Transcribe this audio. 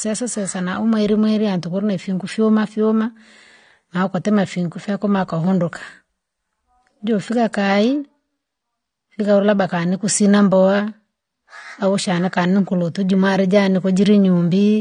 sesesese naumwerimweri hantu kulininkufyuma fyuma, aukatema fyunku fyakumaka ukahunduka. Jofika kayi, fika labda kanikusina mbowa, aushana kaninkulutu jimware jani kujili nyumbi,